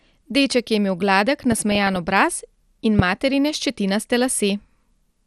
Deček je imel gladek nasmejan obraz in materine ščetinaste lase.